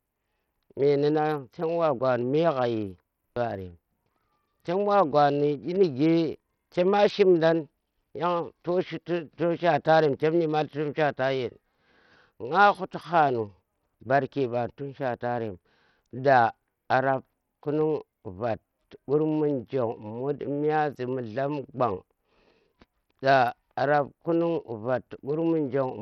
meni nang chem wa gwa ne me ghai ɓorem, chem wa gwa inige chema shimdon, yang to shi tu tun shwarem chem nyimalti chem shwata yen, nga khuti hanu barke ɓanu tun shwatarem Da, rap, kwnung, vat, kurmun, njong, mut, myasi, mudlam, gwong, da arap kunung, vat, kurmun, njong,